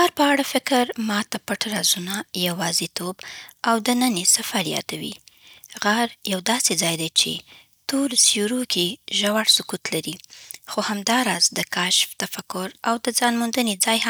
په اړه فکر ما ته پټ رازونه، یوازیتوب، او دنني سفر یادوي. غار یو داسې ځای دی چې تورو سیوریو کې ژور سکوت لري، خو همداراز د کشف، تفکر، او د ځان موندنې ځای